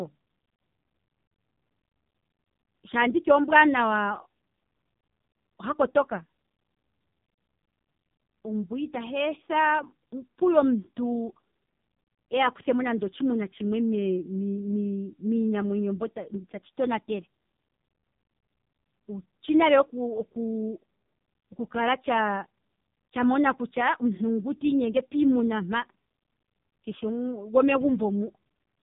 shaa nditi ombwaanawa oha kotoka, ombwa itahi etha puye omuntu akuthemo otshinamwenyo tshimwe mi- mi- mi- miinamwenyo mbyo tatshi tonatele, otshina lela oku kala tsha mona kutya, omuntu ngu tiinyenge piimuna mpa, keshi gomegumbo mu